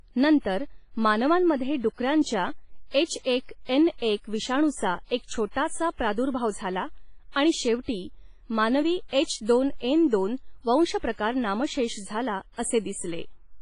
नंतर, मानवांमध्ये डुकरांच्या एच एक एन एक विषाणूचा एक छोटासा प्रादुर्भाव झाला आणि शेवटी, मानवी एच दोन एन दोन वंशप्रकार नामशेष झाला असे दिसले.